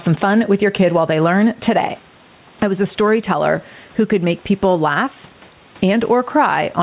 some fun with your kid while they learn today. I was a storyteller who could make people laugh and or cry on